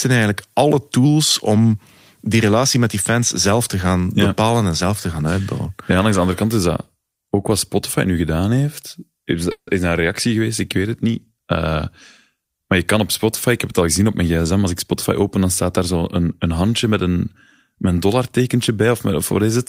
eigenlijk alle tools om die relatie met die fans zelf te gaan bepalen en zelf te gaan uitbouwen. Ja, aan de andere kant is dat ook wat Spotify nu gedaan heeft. Is dat een reactie geweest? Ik weet het niet. Eh, maar je kan op Spotify, ik heb het al gezien op mijn gsm, als ik Spotify open, dan staat daar zo een, een handje met een, met dollartekentje bij, of, met, wat is het?